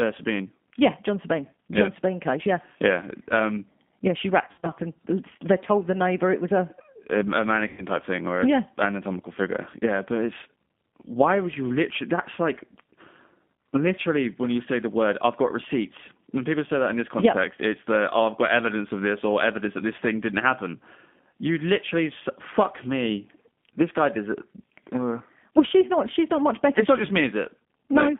uh, Sabine. Yeah, John Sabine. John yeah. Sabine case. Yeah. Yeah. Um, yeah, she wrapped him up, and they told the neighbour it was a a mannequin type thing or yeah. anatomical figure. Yeah, but it's why would you literally? That's like literally when you say the word, I've got receipts. When people say that in this context, yep. it's the oh, I've got evidence of this or evidence that this thing didn't happen. You literally fuck me. This guy does it. Uh. Well, she's not. She's not much better. It's not just me, is it? No,